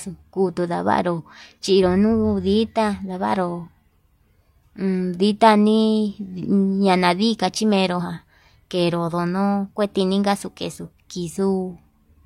kutuu ndavaru chino nduu ditá ndavaru uun nditá nii ñanadika chí menró ja knedo ndono tininka kexuu kixuu